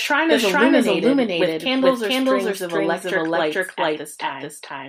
The shrine is illuminated with candles or strings of electric lights at this time.